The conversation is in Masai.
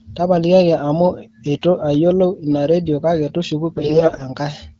tapalikiaki amu eitu ayolou Ina redio kake tushuku piiya enkae